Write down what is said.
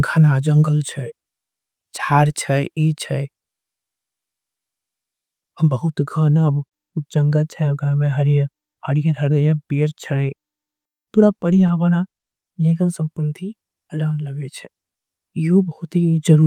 खुशहाली